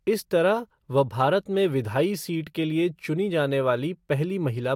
इस तरह वह भारत में विधायी सीट के लिए चुनी जाने वाली पहली महिला